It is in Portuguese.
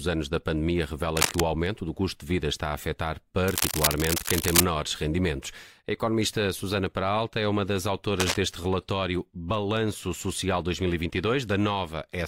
anos da pandemia revela que o aumento do custo de vida está a afetar particularmente quem tem menores rendimentos. A economista Susana Peralta é uma das autoras deste relatório Balanço Social 2022 da nova